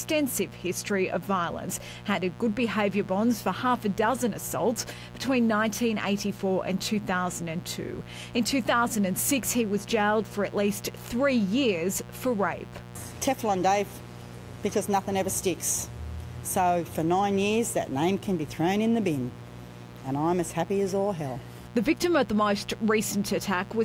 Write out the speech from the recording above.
extensive history of violence, handed good behaviour bonds for half a dozen assaults between 1984 and 2002. In 2006, he was jailed for at least three years for rape. Teflon Dave, because nothing ever sticks. So for nine years, that name can be thrown in the bin. And I'm as happy as all hell. The victim of the most recent attack was